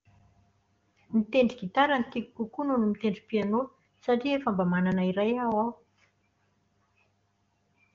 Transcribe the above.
Mitendry gitara no tiako kokoa noho ny mitendry piano satria efa mba manana iray aho ao.